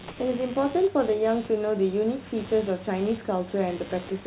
is important for the young to know the unique features of Chinese culture and the practices